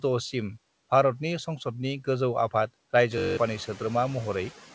सिम भारतनि संसदनि गोजौ आफाद रायजो सभानि सोद्रोमा महरै